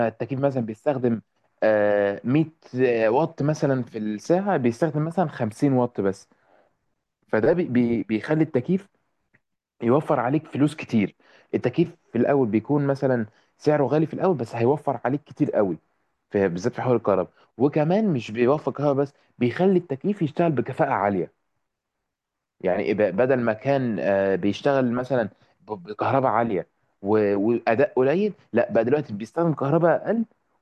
التكييف مثلا بيستخدم آه، 100 آه، واط مثلا في الساعة بيستخدم مثلا 50 واط بس فده بي- بي- بيخلي التكييف يوفر عليك فلوس كتير التكييف في الاول بيكون مثلا سعره غالي في الاول بس هيوفر عليك كتير قوي في بالذات في حوار الكهرباء وكمان مش بيوفر كهرباء بس بيخلي التكييف يشتغل بكفاءة عالية يعني ب- بدل ما كان آه، بيشتغل مثلا ب- بكهرباء عالية و- واداء قليل لا بقى دلوقتي بيستخدم كهرباء اقل